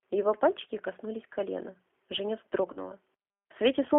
Его пальчики коснулись колена. Женя вздрогнула. В свете